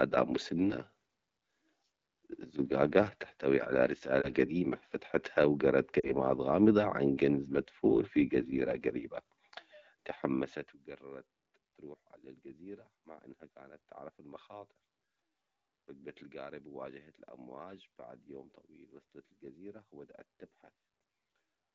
مسنة زجاجة زجاجة تحتوي على رسالة جديمة، فتحتها وجرت كلمات غامضة عن جنز مدفون في جزيرة جريبة تحمست وجررت تروح على الجزيرة مع أنها كانت تعرف المخاطر ، ركبت الجارب وواجهت الأمواج بعد يوم طويل وصلت الجزيرة وبدأت تبحث